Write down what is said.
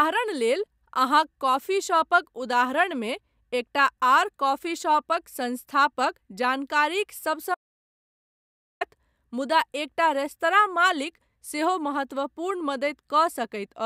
उदाहरण लेल, अहाँक कॉफी शॉपक उदाहरणमे एकटा आर कॉफी शॉपक संस्थापक जानकारीक सभसँ होयत, मुदा एकटा रेस्तरां मालिक सेहो महत्वपूर्ण मदति कऽ सकैत